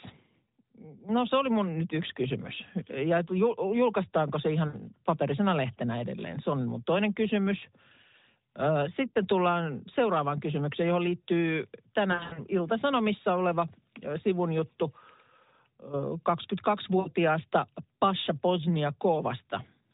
No se oli mun nyt yksi kysymys. Ja julkaistaanko se ihan paperisena lehtenä edelleen? Se on mun toinen kysymys. Sitten tullaan seuraavaan kysymykseen, johon liittyy tänään Ilta-Sanomissa oleva sivun juttu 22-vuotiaasta Pasha kovasta.